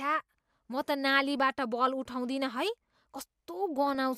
छ्या, म त नालीबाट बल उठाउदिनँ है। कस्तो गनाउँछ